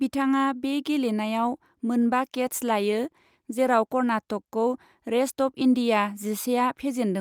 बिथाङा बे गेलेनायाव मोन बा केट्च लायो, जेराव कर्नाटकखौ रेष्ट अफ इन्दिया जिसेआ फेजेन्दोंमोन।